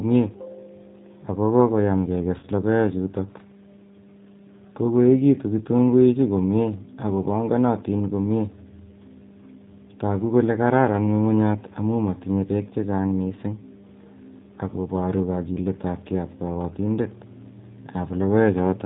komie, ako kokoyam kekes logoechuto, kokoekitu kitunguichu komie ak kobongonotin komie, toku kole kararan ng'ung'unyat amu motinye beek chechang mising ak koboru kagiletabkei ab kabatindetab logoechotok.